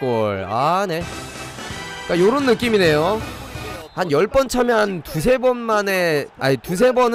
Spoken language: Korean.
골아네 그러니까 요런 느낌이네요 한 10번 차면 한 두세 번 만에 아니 두세